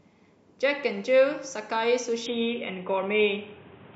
Jack N Jill Sakae Sushi and Gourmet